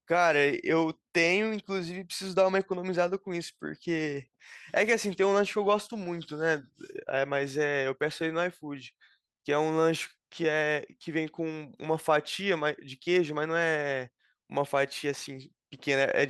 Cara, eu tenho, inclusive, preciso dar uma economizada com isso, porque é que assim, tem um lanche que eu gosto muito, né? É, mas é, eu peço ele no iFood, que é um lanche que é que vem com uma fatia ma- de queijo, mas não é uma fatia assim pequena, é